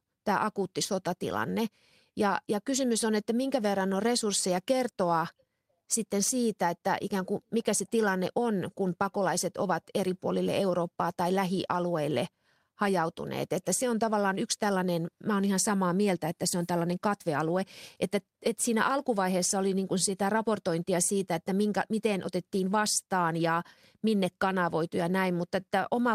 tämä akuutti sotatilanne. Ja, ja kysymys on, että minkä verran on resursseja kertoa sitten siitä, että ikään kuin mikä se tilanne on, kun pakolaiset ovat eri puolille Eurooppaa tai lähialueille – hajautuneet. Että se on tavallaan yksi tällainen, mä oon ihan samaa mieltä, että se on tällainen katvealue, että, että siinä alkuvaiheessa oli niin kuin sitä raportointia siitä, että minkä, miten otettiin vastaan ja minne kanavoitu ja näin, mutta että oma